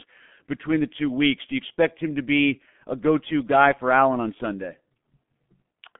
between the two weeks. Do you expect him to be a go to guy for Allen on Sunday?